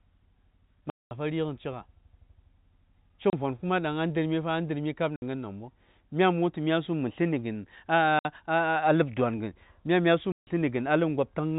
Ma dafa ri:ghən cik gha? Congvon ɗaŋ a ndə:r mi fa ,a ndə:r kap nə ngən namboŋ. Myan mə wul tu mya su mə slə ni gən a, a,a ləb dwa:ngən, myan mya su slə a ləb gwaptangən